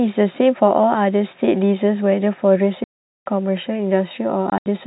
is the same for all other state leases whether for residential commercial industrial or other so